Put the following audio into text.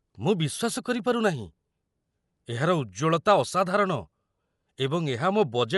ମୁଁ ବିଶ୍ୱାସ କରିପାରୁ ନାହିଁ! ଏହାର ଉଜ୍ଜ୍ୱଳତା ଅସାଧାରଣ, ଏବଂ ଏହା ମୋ ବଜେଟ୍‌‌‌